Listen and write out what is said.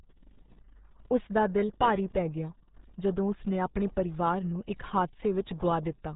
ਉਸ ਦਾ ਦਿਲ ਭਾਰੀ ਪੈ ਗਿਆ ਜਦੋਂ ਉਸ ਨੇ ਆਪਣੇ ਪਰਿਵਾਰ ਨੂੰ ਇਕ ਹਾਦਸੇ ਵਿਚ ਗੁਆ ਦਿੱਤਾ।